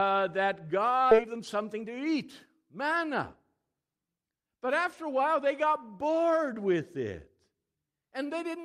uh, that God gave them something to eat manna. But after a while, they got bored with it and they didn't